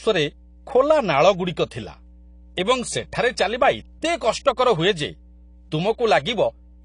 ପାର୍ଶ୍ୱରେ ଖୋଲା ନାଳଗୁଡ଼ିକ ଥିଲା, ଏବଂ ସେଠାରେ ଚାଲିବା ଏତେ କଷ୍ଟକର ହୁଏ ଯେ ତୁମକୁ ଲାଗିବ,